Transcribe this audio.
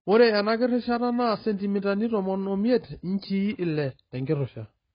Ore ena kirishata naa sentimitai tomon omiet (inchii ile)tenkirusha.